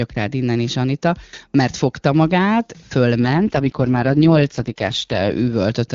rád innen is, Anita, mert fogta magát, fölment, amikor már a nyolcadik este üvöltött a